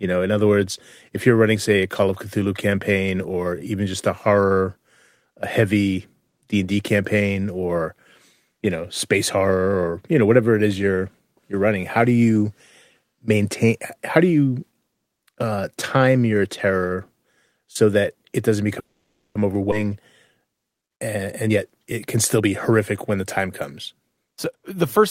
You know, in other words, if you're running, say, a Call of Cthulhu campaign, or even just a horror, a heavy D and D campaign, or you know, space horror, or you know, whatever it is you're you're running, how do you maintain? How do you uh, time your terror so that it doesn't become overwhelming, and, and yet it can still be horrific when the time comes? So the first